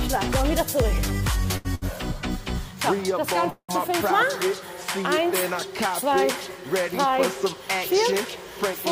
Ja, und wieder zurück. das Ganze fünfmal. Eins, zwei, drei, vier. Four,